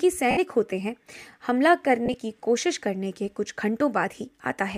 सैनिक होते हैं हमला करने की कोशिश करने के कुछ घंटों बाद ही आता है